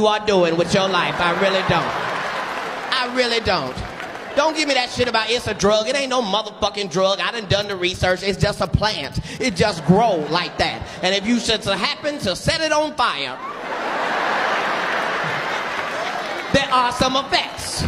are doing with your life. I really don't. I really don't. Don't give me that shit about it's a drug. It ain't no motherfucking drug. I done done the research. It's just a plant. It just grow like that. And if you should happen to set it on fire, there are some effects